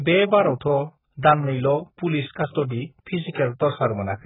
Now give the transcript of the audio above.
बे बाराव थ दाननैल पुलिस कास्टडि फिसिकेल तरसार मोनाखै